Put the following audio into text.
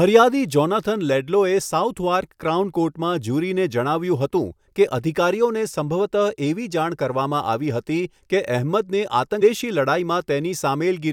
ફરિયાદી જોનાથન લેડલોએ Southwark Crown કોર્ટમાં જ્યુરીને જણાવ્યું હતું કે અધિકારીઓને સંભવતઃ એવી જાણ કરવામાં આવી હતી કે અહમદને આતંકવાદી વિદેશી લડાઈમાં તેની સામેલગીરી